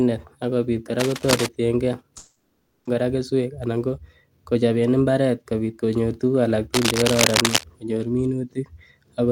akobit koraa kotoreten ngee koraa kesweek anan koo kochoben imbaret kobit konyor tuguk alak tugul chekororonen konyor minutik